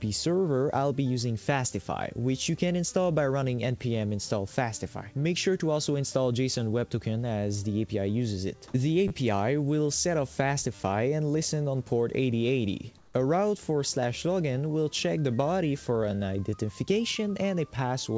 server, I'll be using Fastify, which you can install by running npm install fastify. Make sure to also install JSON Web Token token as the API uses it. The API will set up Fastify and listen on port 8080. A route for slash login will check the body for an identification and a password